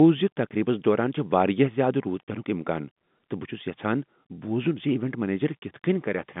بوٗز ز تقریبس دوران چھ واریاہ زیٛادٕ روٗد پینک امکان تہٕ بہٕ چھس یژھان بوزن ز ایونٹ منیجر کتھ کٔنۍ کر اتھ